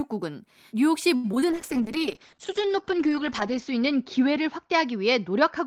교육국은 뉴욕시 모든 학생들이 수준 높은 교육을 받을 수 있는 기회를 확대하기 위해 노력하고